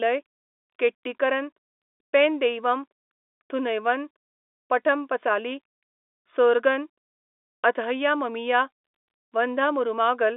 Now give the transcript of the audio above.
Illai, Kettikaran, Penn Deivam, Thunaivan, Patham Pasali, Sorgam, Athaiya Mamiya, Vandha Marumagal